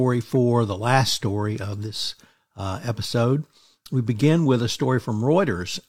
story for the last story of this uh, episode. We begin with a story from Reuters